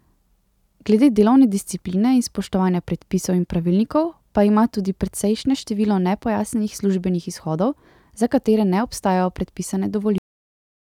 Glede delovne discipline in spoštovanja predpisov in pravilnikov pa ima tudi precejšnje število nepojasnjenih službenih izhodov, za katere ne obstajajo predpisane dovolilnice.